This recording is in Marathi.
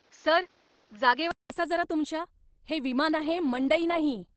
सर, जागेवर बसा जरा तुमच्या. हे विमान आहे, मंडई नाही!